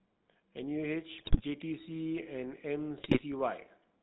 N U H J T C and M C C Y